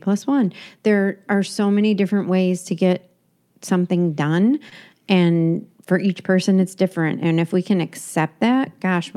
plus one there are so many different ways to get something done and for each person it's different and if we can accept that gosh